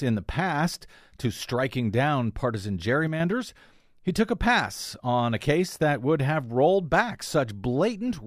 in the past to striking down partisan gerrymanders, he took a pass on a case that would have rolled back such blatant